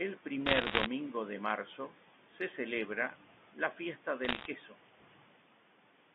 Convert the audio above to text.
El primer domingo de marzo se celebra la 'Fiesta del Queso'.